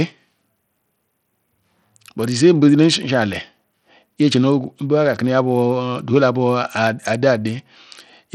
but tyishile nti-Ali nyah bu ade ade